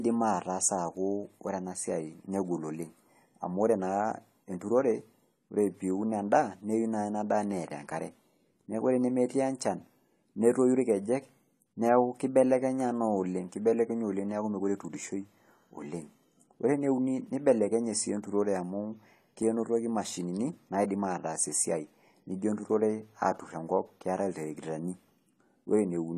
neidim ataasa aakuu ore enasiai negol oleng', amu ore naa enturore ore piun endaa neyiu naa ina daa neeta enkare. Neaku ore enemetii enchan netoyu ilkejek neaku keibelekenya naaoleng, keibelekenya oleng' neaku mokore eturishoi oleng'. Ore neuni neibelekenye sii enturore amu kenotoki mashinini naidim ataas esiai nijo enturore aturr enkop keetai iltrakitani. Ore neuni